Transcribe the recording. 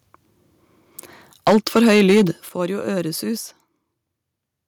Altfor høy lyd - får jo øresus.